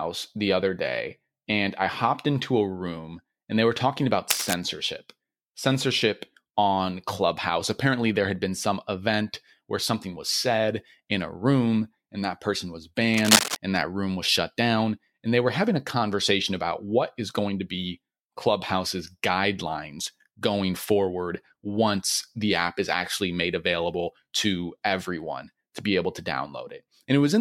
the other day and I hopped into a room and they were talking about censorship. Censorship on Clubhouse. Apparently, there had been some event where something was said in a room and that person was banned and that room was shut down. And they were having a conversation about what is going to be Clubhouse's guidelines going forward once the app is actually made available to everyone to be able to download it. And it was in